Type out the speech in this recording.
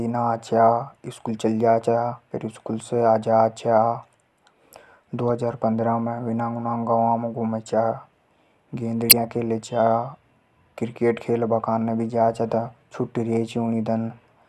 नहा चा स्कूल जाचा । फेर स्कूल से आ जाचा । अनांग उनांग गांव में घूमे चा। गेंदड़ी खेले चा। क्रिकेट खेल बा काने भी जाचा छुट्टी रची उन दन।